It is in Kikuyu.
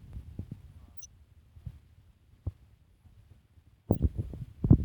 ũthûthurĩa wa borithi niwaanjitie ñĩũndũ wa ihaniki riri niwanjitie.